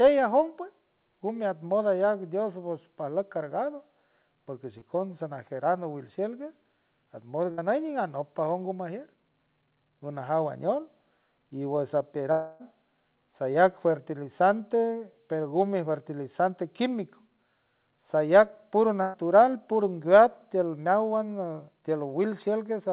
ajop pue yum amot ojala dios cargado por que si conse najerardo wilsenguer amos nguey anop apo ma najier monajaw añolw y wolzalterat sera fertilizante perfume, fertilizante quimico sayat puro natural puro ngat tiel nawan fuiel wilson